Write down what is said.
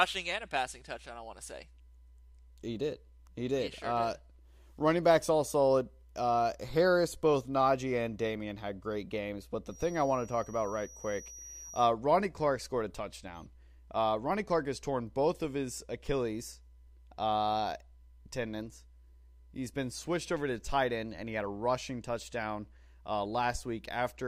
rushing and a passing touchdown. I want to say. He did. He did. He sure did. Running backs all solid. Harris, both Najee and Damien had great games, but the thing I want to talk about right quick uh, Ronnie Clark scored a touchdown. Uh, Ronnie Clark has torn both of his Achilles uh, tendons. He's been switched over to tight end, and he had a rushing touchdown uh, last week after